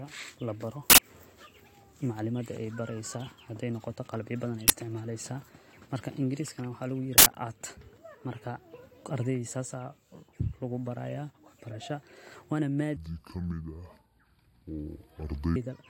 labaro oo macalimada ey bareysa hadey rabto qalabyo badan ayey isticmaleysa marka ingiriska waxa luguyirahda art marka ardeyda sida aya lugubaraya wana maadi kamid ah ardeyda